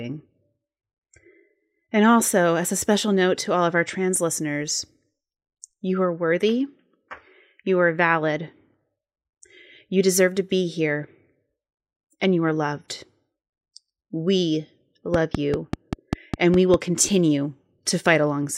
And also, as a special note to all of our trans listeners, you are worthy, you are valid, you deserve to be here, and you are loved. We love you, and we will continue to fight alongside